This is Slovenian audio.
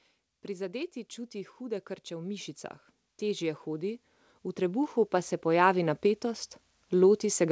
Prizadeti čuti hude krče v mišicah, težje hodi, v trebuhu pa se pojavi napetost, loti se